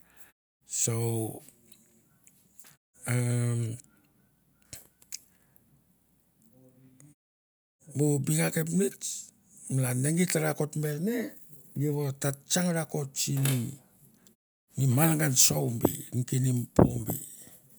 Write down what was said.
So umm bu binga kapnets malan ne git ta rakot ven ne iau ot ta tsang rakot simi malangan show be neken i impo be